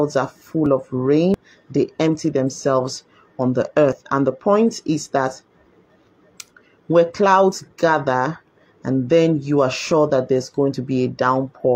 are full of rain, they empty themselves on the earth. And the point is that where clouds gather and then you are sure that there's going to be a downpour.